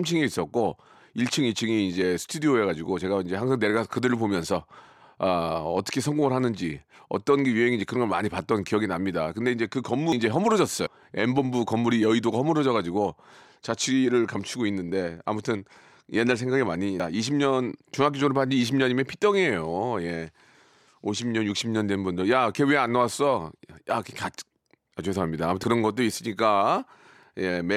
3층에 있었고, 1층, 2층이 이제 스튜디오여가지고 제가 이제 항상 내려가서 그들을 보면서 아, 어떻게 성공을 하는지 어떤 게 유행인지 그런 걸 많이 봤던 기억이 납니다. 근데 이제 그 건물은 이제 허물어졌어요. 엠본부 건물이 여의도가 허물어져가지고 자취를 감추고 있는데 아무튼 옛날 생각이 많이 20년 중학교 졸업한 지 20년이면 피덩이에요. 예. 50년, 60년 된 분들, 야, 걔 왜 안 나왔어? 야, 걔 가, 아, 죄송합니다. 아무튼 그런 것도 있으니까 예, 매,